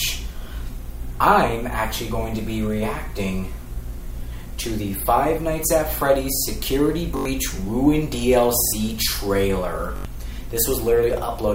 I'm actually going to be reacting to the Five Nights at Freddy's Security Breach Ruin DLC trailer. This was literally uploaded